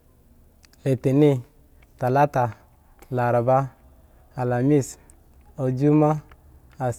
Latani, talata, laraba, alhamis, ajumma,